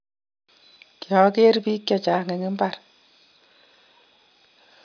kiageer bik chechang eng mbar